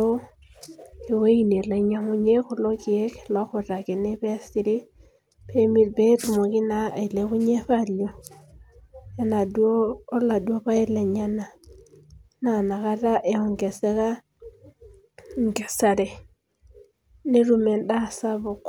ewueji nelo ainyiangunye kuloe keek. lookitakini. pee etumoki naa ainyiangunye. inaduoo oladuoo paek lenyenal. naa Ina kata iongeseka, enkesare.net edaa sapuk.